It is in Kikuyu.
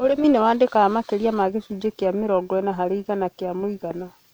ũrĩmi nĩ wandĩkaga makĩria ma gĩcunjĩ kĩa mĩrongo ĩna harĩ igana kĩa mũigana